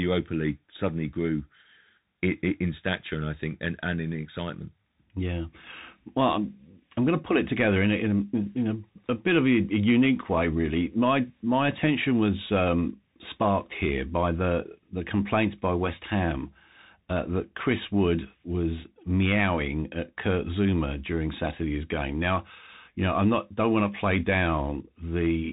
Europa League suddenly grew in, in stature and I think, and, and in excitement. Yeah. Well, I'm, I'm going to pull it together in a, in a, in a a bit of a, a unique way, really. My my attention was um, sparked here by the the complaints by West Ham uh, that Chris Wood was meowing at Kurt Zouma during Saturday's game. Now, you know, I'm not don't want to play down the